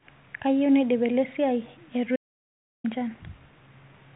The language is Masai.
Kayieu naidip ele siai eitu nchan